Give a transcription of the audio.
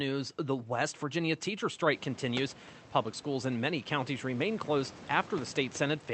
news. The West Virginia teacher strike continues. Public schools in many counties remain closed after the state Senate